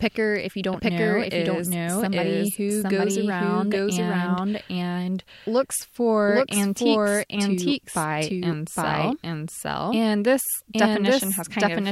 A picker, if you don't know, is somebody who goes around and looks for antiques to buy and sell. And this definition